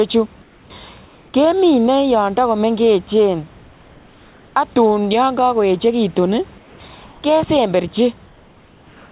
ichechu, kemine yoon tokomeng'echen ak tuun yoon ko koechekitun kesemberchi,